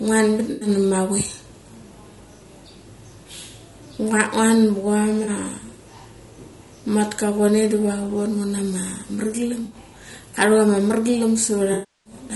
nguan bat nama choi, nguan ba gua ma matcha chonei diwa ka von ngo nama mer galam. Arava ma mer galam savat da